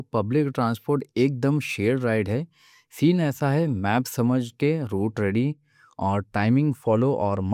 پبلک ٹرانسپورٹ ایک دم شیئر رائیڈ ہے، سین ایسا ہے: میپ سمجھ کے روٹ ریڈی اور ٹائمنگ فالو، اور